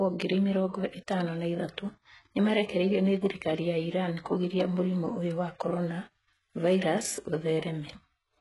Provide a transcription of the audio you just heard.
ngiri mĩrongo ĩtano na ithatũ nĩ marekereirio nĩ thirikari ya Iran kũgiria mũrimũ ũyũ wa Corona Virus ũthereme.